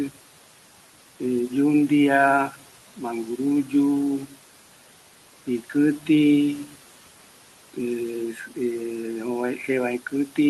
yundia, manguruyu, pikiti, ˂hesitation˃ jevakɨti